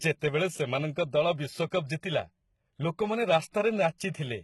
ଯେତେବେଳେ ସେମାନଙ୍କ ଦଳ ବିଶ୍ୱକପ୍ ଜିତିଲା ଲୋକମାନେ ରାସ୍ତାରେ ନାଚିଥିଲେ।